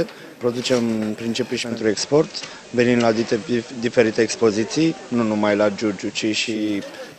Producem în principiu și pentru export. Venim la diferite expoziții, nu numai la Giurgiu, ci și